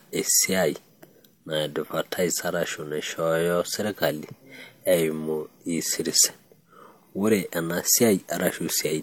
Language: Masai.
esiai na advertise ashu naishooyo sirkali eimu ecitizen ore ena esiai arashu isiatin,